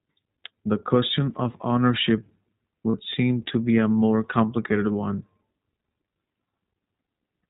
The question of ownership would seem to be a more complicated one.